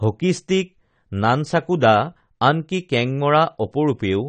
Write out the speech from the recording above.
hockey stick nunchaku দা আনকি কেঙমৰা অপৰূপেও